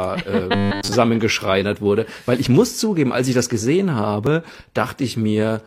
äh, zusammengeschreinert wurde. Weil ich muss zugeben, als ich das gesehen habe, dachte ich mir,